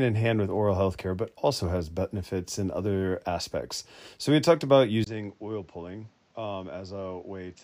in hand with oral health care, but also has benefits in other aspects. So, we talked about using oil pulling, um, as a way to